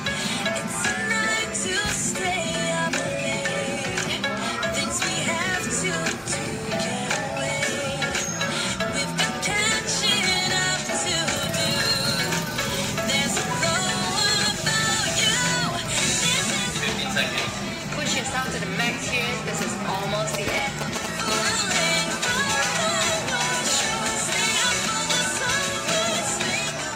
seconds. Push yourself to the max here. This is almost the end. Ah!